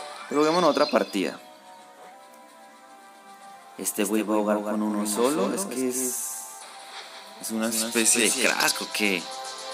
Pero en otra partida. Este güey va a jugar con uno solo. Es que es. Es una especie de crack o qué.